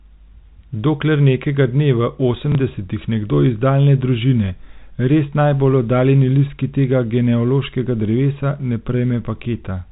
Dokler nekega dne v osemdesetih nekdo iz daljne družine, res najbolj oddaljeni listki tega genealoškega drevesa, ne prejme paketa.